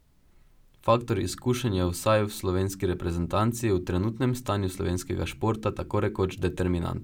Faktor izkušenj je vsaj v slovenski reprezentanci v trenutnem stanju slovenskega športa tako rekoč determinanta.